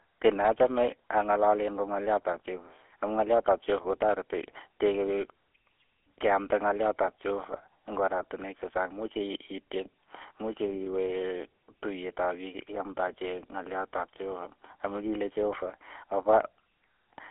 Kiy ne achame ang'alelen ko ng'olyoot ap cheopa, amu ng'olyoot ap cheopa kotareti teke keamta ng'olyoot ap cheopa eng' oratinwek che chaang, imuchii ityen, imuchiwe tuyet ap piik iiamtachi ng'alyot ap cheopa, amu kile cheopa, opa-